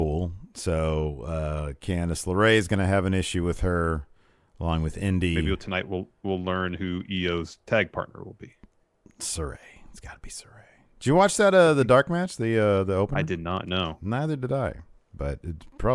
cool. So uh, Candice LeRae is going to have an issue with her, along with Indi. Maybe tonight we'll we'll learn who Io's tag partner will be. Sarray. It's got to be Sarray. Did you watch that uh, the dark match the uh, the opener? I did not know. Neither did I, but it's probably